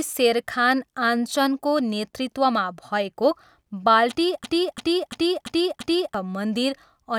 सेर खान आञ्चनको नेतृत्वमा भएको बाल्टी मन्दिर